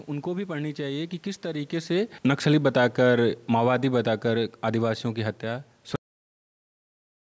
उनको भी पढ़नी चाहिए कि किस तरीके से नक्सली बताकर माओवादी बताकर आदिवासियों की हत्या